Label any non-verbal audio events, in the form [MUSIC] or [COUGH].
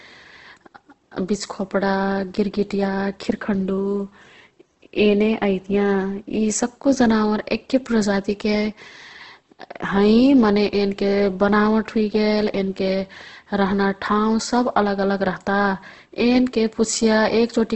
[HESITATION] बिच्खोप्डा, गिर्गीटिया खिर्खनंडु येने अईतियाँ। यी सक्कु जनवार येक्के प्रजातिके [HESITATION] हैं। मने येंन्के बनावट हुइगेल, येंन्के रह्ना ठाउँ सब अलग अलग रह्ता। येंन्के पुछिया एकचोटी